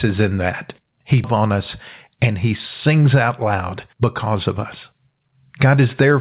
in that. He on us and He sings out loud because of us. God is there